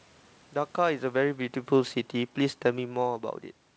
Dakar is a very beautiful city please tell me more about it